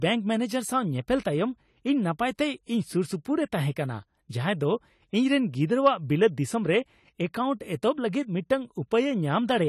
bank manager ᱥᱟᱶ ᱧᱮᱯᱮᱞ ᱛᱟᱭᱚᱢ ᱤᱧ ᱱᱟᱯᱟᱭᱛᱮ ᱤᱧ ᱥᱩᱨᱥᱩᱯᱩᱨ ᱮ ᱛᱟᱦᱮᱸ ᱠᱟᱱᱟ, ᱡᱟᱦᱟᱸᱭ ᱫᱚ ᱤᱧᱨᱮᱱ ᱜᱤᱫᱽᱨᱟᱹᱣᱟᱜ ᱵᱤᱞᱟᱹᱛ ᱫᱤᱥᱚᱢ ᱨᱮ ᱮᱠᱟᱣᱱᱴ ᱮᱦᱚᱵ ᱞᱟᱹᱜᱤᱫ ᱢᱤᱫᱴᱟᱝ ᱩᱯᱟᱹᱭ ᱮ ᱧᱟᱢ